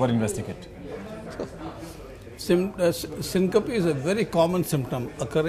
over investigate uh, syncope is a very common symptom occurring